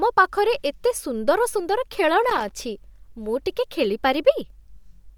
ପାଖରେ ଏତେ ସୁନ୍ଦର ସୁନ୍ଦର ଖେଳଣା ଅଛି । ମୁଁ ଟିକେ ଖେଳିପାରିବି?